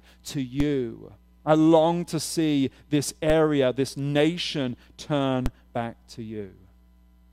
to you. I long to see this area, this nation turn back to you.